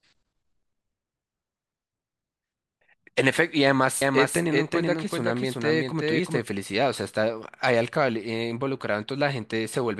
En efecto, y además eh, teniendo en cuenta que es un ambiente, como tú dijiste, de felicidad, o sea, está ahí al cabal eh, involucrado, entonces la gente se vuelve